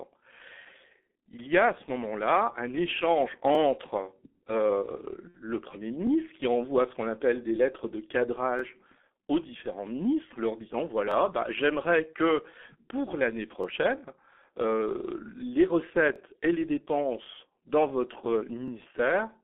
Il y a à ce moment-là un échange entre euh, le Premier ministre qui envoie ce qu'on appelle des lettres de cadrage aux différents ministres, leur disant voilà, bah, j'aimerais que pour l'année prochaine, euh, les recettes et les dépenses dans votre ministère,